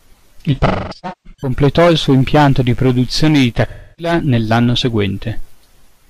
Il Pakistan completò il suo impianto di produzione di Taxila nell'anno seguente.